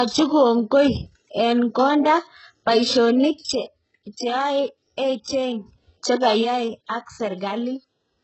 kongoi ,"en kondak paishonik che echeng chekeyae ak serkalit